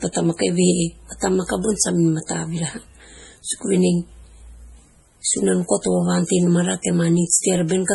tamaka evehe a tamaka bona sakamen mata vira hana suku venei, e sunano koa to vava`ante nom arara tea ma needs teara, bean